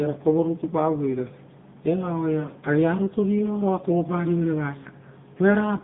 rerako rutu pavrovera, earaga era rutu eva oaia kovopa rivere, voearaga